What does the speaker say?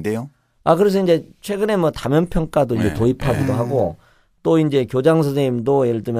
돼요? 아 그래서 이제 최근에 뭐 다면 평가도 네. 이제 도입하기도 네. 하고 또 이제 교장 선생님도 예를 들면